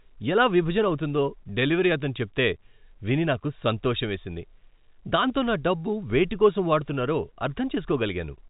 ఎలా విభజన అవుతుందో డెలివరీ అతను చెప్తే విని నాకు సంతోషమేసింది. దాంతో నా డబ్బు వేటికోసం వాడుతున్నారో అర్థం చేసుకోగలిగాను.